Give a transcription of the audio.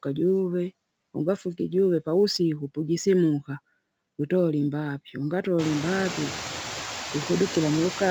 juve, ungafuki ijuve pavusiku pujisimuka, utole imbaapi ungatola imbaapi, ukudukira